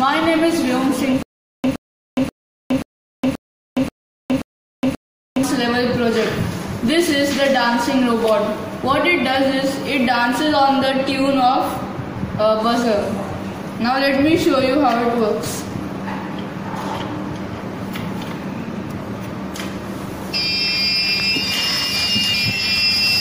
my name is Vyom Singh level project. This is the dancing robot. What it does is it dances on the tune of uh, buzzer. Now let me show you how it works.